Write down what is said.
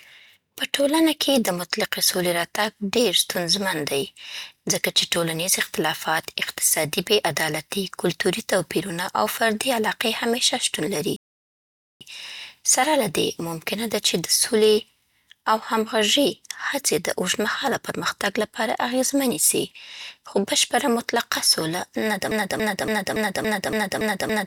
په ټولنه کې د مطلقې سولې راتګ ډير ستونزمن دی، ځکه چې ټولنیز اختلافات، اقتصادي بې عدالتي، کلتوري توپیرونه او فردي علاقې همیشه شتون لري. سره له دې، ممکنه ده چې د سولې او همغږۍ هڅې د اوږدمهاله پرمختګ لپاره اغېزمنې سي، خو بشپړه مطلقه سوله نده ستونزې